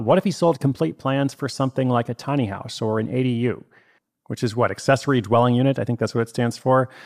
what if he sold complete plans for something like a tiny house or an adu which is what accessory dwelling unit i think that's what it stands for